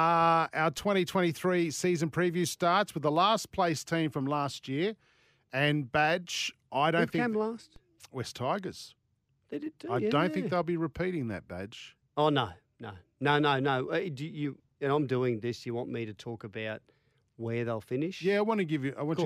Uh, our 2023 season preview starts with the last place team from last year and badge. I don't Who think came last West Tigers. They did. Too, I yeah. don't think they'll be repeating that badge. Oh no, no, no, no, no. Uh, do you and I'm doing this. You want me to talk about where they'll finish? Yeah, I want to give you. I want you